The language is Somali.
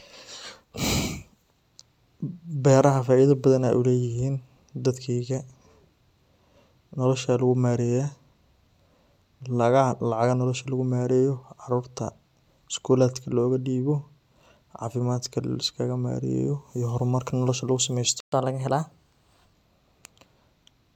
Beeraha faidha badhan ayey ulayhiin dadkeyga noolasha lagumareya lacagaha noolasha lagumareyo carurta skuladka loo gadibo cafimadka laiskaga mareyo iyo hormarka noolasha lagusamesto aya lagahelaa.